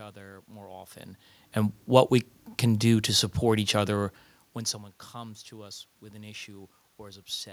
other more often and what we can do to support each other when someone comes to us with an issue or is upset